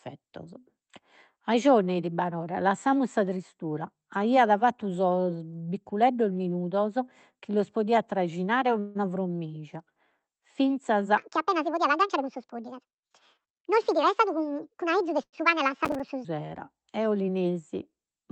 affettos. Ajò, neit Barore, lassamus sa tristura. Aiat fattu bicculeddos minudos, chi los podiat trajinare una frommija, finzas chi appena si poian agganzare cun sos poddighes. Nos fit restadu cun aizzu de su pane lassadu pro su sera. Eo lis nesi,